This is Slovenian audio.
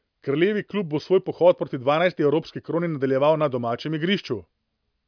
Kraljevi klub bo svoj pohod proti dvanajsti evropski kroni nadaljeval na domačem igrišču.